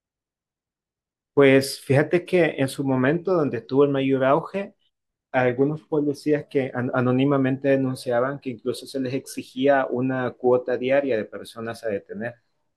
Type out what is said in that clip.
Pues fíjate que en su momento donde estuvo el mayor auge, algunos policías que an- anónimamente denunciaban que incluso se les exigía una cuota diaria de personas a detener.